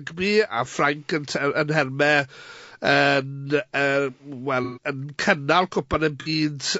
rygbi a Frank yn, yn hermer yn, uh, well, yn cynnal cwpan y byd